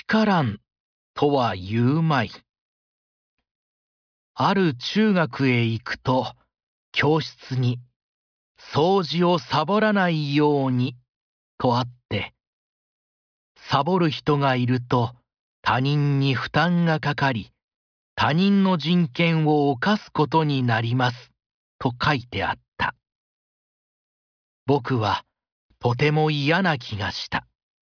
からんとは言うまい。ある中学へ行くと、教室に、掃除をサボらないように、とあって、サボる人がいると他人に負担がかかり、他人の人権を犯すことになります、と書いてあった。僕はとても嫌な気がした。